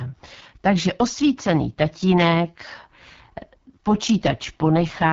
Takže osvícený tatínek eh, počítač ponechá